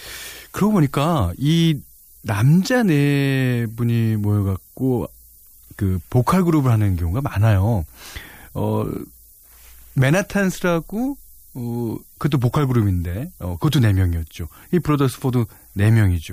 그러고 보니까 이 남자 네 분이 모여갖고 그 보컬 그룹을 하는 경우가 많아요. 어, 맨하탄스라고 어, 그것도 보컬 그룹인데 어, 그것도 4명이었죠. 이 브로더스포드 4명이죠.